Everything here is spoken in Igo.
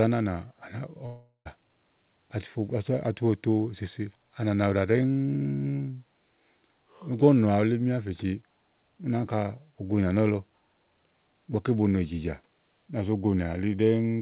zá nànà atu fo, atu oto èsèse, anànà ùɖà ɖɛ́ŋúúú ígbɔ úni nòà wulé ɖɛ́ɛ́ fèci, ú nà áŋka ogo nìà nɔ̀lɔ ígbɔké bo nò ìjìjà. Ú nà zó gonìà elí ɖɛ́ŋúúú